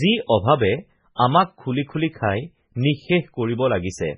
যি অভাৱে আমাক খুলি খুলি খাই নিঃশেষ কৰিব লাগিছে